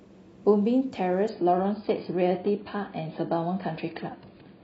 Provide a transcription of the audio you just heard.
Moonbeam Terrace Lorong Six Realty Park and Sembawang Country Club